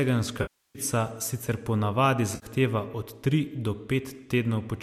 stegenska mišica sicer ponavadi zahteva od tri od pet tednov